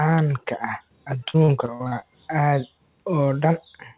caan ka ah aduunka oo dhan.